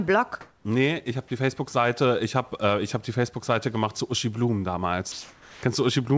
Blog? Nee, ich habe die Facebook-Seite, ich habe äh, hab die Facebook-Seite gemacht zu Uschi Blum damals. Kennst du Uschi Blum